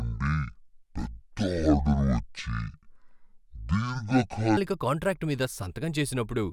నుండి పెద్ద ఆర్డర్ వచ్చి, దీర్ఘకాలిక కాంట్రాక్టు మీద సంతకం చేసినప్పుడు